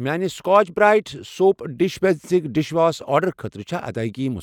میانہِ Scotch Brite soap dispensing dishwash آرڈرٕ خٲطرٕ چھا ادٲیگی